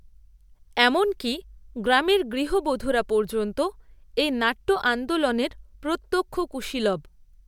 এমনকী, গ্রামের গৃহবধূরা পর্যন্ত, এই নাট্য আন্দোলনের, প্রত্যক্ষ কূশীলব